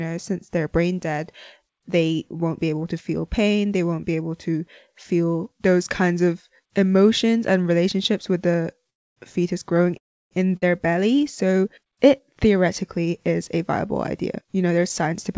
know since they're brain dead they won't be able to feel pain they won't be able to feel those kinds of emotions and relationships with the fetus growing in their belly. So it theoretically is a viable idea. You know, there's science to